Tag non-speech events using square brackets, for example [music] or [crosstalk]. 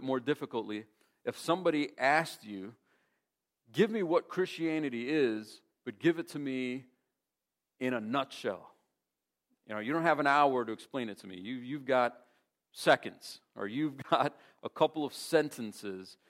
more difficultly, if somebody asked you, give me what Christianity is, but give it to me in a nutshell. You know, you don't have an hour to explain it to me. You, you've got seconds, or you've [laughs] got a couple of sentences